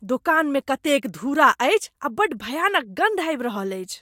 दोकानमे कतेक धूरा अछि आ बड्ड भयानक गन्ध आबि रहल अछि।